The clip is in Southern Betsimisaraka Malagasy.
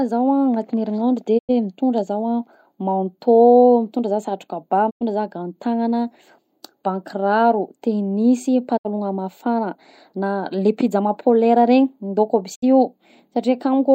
zaho a agnatin'ny herinandro, mitondra zaho manteau, mitondra zah satroka ba, mitondra zah gantn-tagnagna, bakiraro, tenisy, patalogna mafagna, na le pyjama polaire regny hindaoko aby io satria ankagny manko